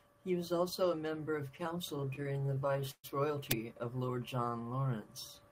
He was also a Member of Council during the Viceroyalty of Lord John Lawrence.